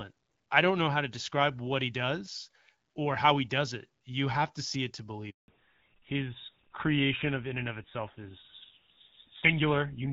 I don't know how to describe what he does or how he does it. You have to see it to believe it. His creation of in and of itself is singular,